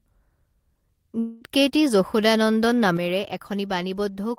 কেইটি যশোদানন্দন নামেৰে এখনি বাণীবন্ধও কৰা